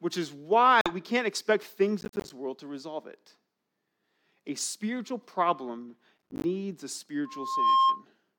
which is why we can't expect things of this world to resolve it. A spiritual problem needs a spiritual solution.